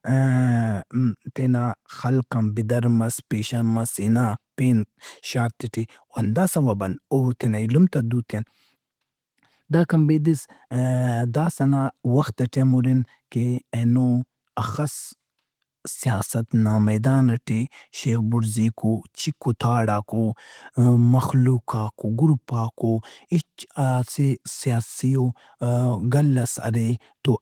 آ-ا- تینا خلق ان بدر مس، پیشن مس ہِنا، پین شارتے ٹے او ہندا سوب آن، او تینا ایلمت آ دُوتے ان۔ داکان بیدس داسا نا وخت ئٹے ہم ہُرن کہ اینو ہخس سیاست نا میدان ئٹے شیف بُڑزیک او، چِک و تاڑاک او۔ مخلوقاک او، گروپاک او، ہچ اسہ سیاسیئو گل ئس ارے تو